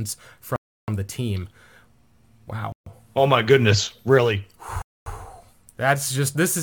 from the team. Wow. Oh, my goodness. Really? That's just this is